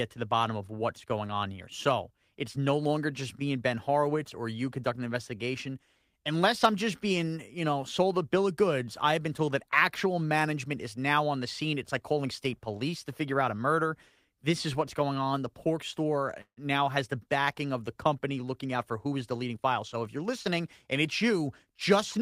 to the bottom of what's going on here. So it's no longer just me and Ben Horowitz or you conducting the investigation unless I'm just being, you know, sold a bill of goods, I have been told that actual management is now on the scene. It's like calling state police to figure out a murder. This is what's going on. The pork store now has the backing of the company looking out for who is the leading file. So if you're listening and it's you, just